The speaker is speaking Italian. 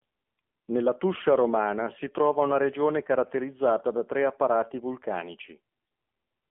Nella Tuscia romana si trova una regione caratterizzata da tre apparati vulcanici.